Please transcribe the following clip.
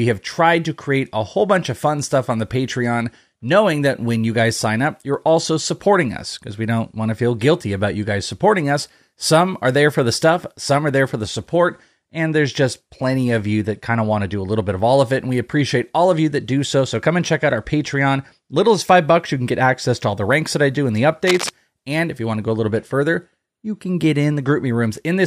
have tried to create a whole bunch of fun stuff on the Patreon, knowing that when you guys sign up, you're also supporting us because we don't want to feel guilty about you guys supporting us. Some are there for the stuff, some are there for the support. And there's just plenty of you that kind of want to do a little bit of all of it. And we appreciate all of you that do so. So come and check out our Patreon. Little as five bucks, you can get access to all the ranks that I do and the updates. And if you want to go a little bit further, you can get in the GroupMe rooms.